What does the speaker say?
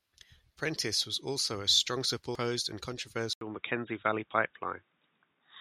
Prentice was also a strong supporter proposed and controversial Mackenzie Valley pipeline.